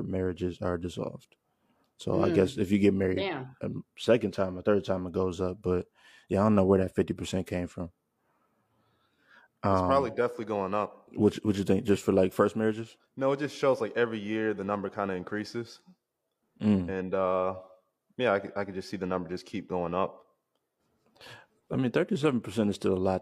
marriages are dissolved. So mm. I guess hmm. if you get married a second time, a third time, it goes up. But yeah, I don't know where that 50% came from. It's um, probably definitely going up. What would you think? Just for like first marriages? No, it just shows like every year the number kind of increases, mm. and uh, yeah, I could, I could just see the number just keep going up. I mean, thirty-seven percent is still a lot